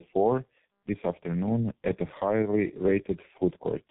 four this Afternoon at a highly rated food court